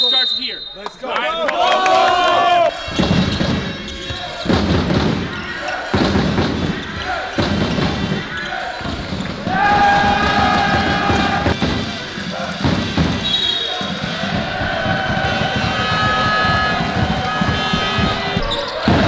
starts here. Let's go. All right,